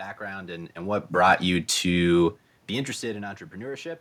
background and and what brought you to be interested in entrepreneurship